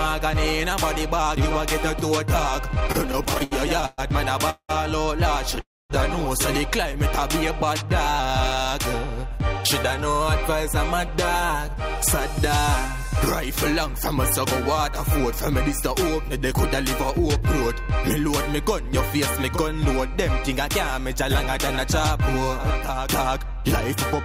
mark And in a body bag you a get a toe talk Run up on your yard man a ball out loud Shoulda know say the climate a be a bad dog Shoulda know advice I'm a dog Sad dog Rifle long from a sugar water food For me this the hope, they coulda live a hope road Me load me gun, your face me gun load Them thing I can't measure longer than a chop wood Tag, Life up